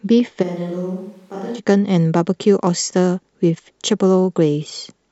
Beef Vindaloo Butter Chicken and Barbecued Oysters with Chipotle Glaze